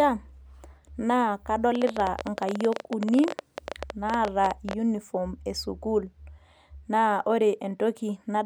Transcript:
naa kadolita nkayiok uni naata uniform e sukuul naa ore entoki